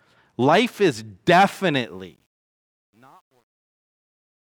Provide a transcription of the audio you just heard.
Life is definitely not worse today